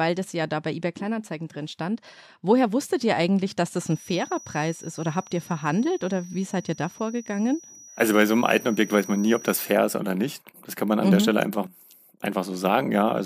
weil das ja da bei eBay Kleinanzeigen drin stand. Woher wusstet ihr eigentlich, dass das ein fairer Preis ist? Oder habt ihr verhandelt? Oder wie seid ihr da vorgegangen? Also bei so einem alten Objekt weiß man nie, ob das fair ist oder nicht. Das kann man an mhm. der Stelle einfach, einfach so sagen, ja.